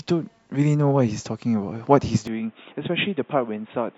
don't really know what he's talking about what's he's doing especially the part when Salz